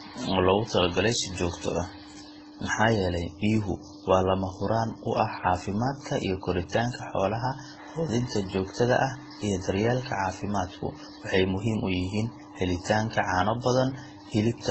waxay ilaalinaysaa beerta, waxayna ka qeyb qaadanaysaa horumarinta wax soo saarka beeraha iyo badbaadada cunnada ee bulshada. Ugu dambeyn, iskaashiga bulshada ee ka saarista biyaha fatahaadda waa muhim, maxaa yeelay waxey muujinaysaa wadajir iyo daryeelka deegaanka oo ka mid ah